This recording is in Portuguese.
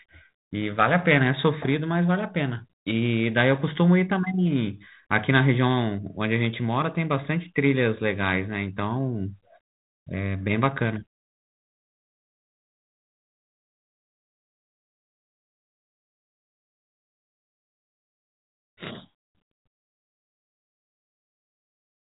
e vale a pena, é sofrido, mas vale a pena. E daí eu costumo ir também, em- aqui na região onde a gente mora, tem bastante trilhas legais, né? Então, é bem bacana.